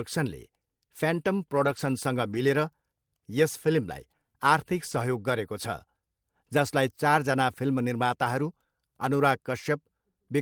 प्रोडक्सनले Phantom प्रोडक्सनसँग मिलेर यस फिल्मलाई आर्थिक सहयोग गरेको छ, जसलाई चारजना फिल्म निर्माताहरू, अनुराग कश्यप,